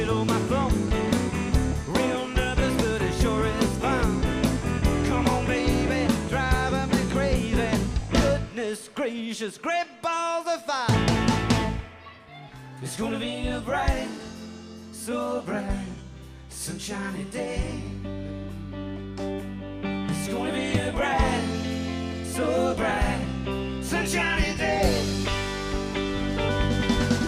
twiddle my thumb. Real nervous, but it sure is fun. Come on, baby, driving me crazy. Goodness gracious, great balls of fire. It's gonna be a bright, so bright, sunshiny day. so bright Sunshiny day